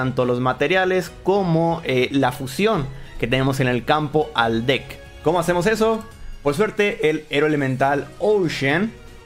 tanto los materiales como eh, la fusión que tenemos en el campo al deck. ¿Cómo hacemos eso? Por suerte, el héroe elemental Ocean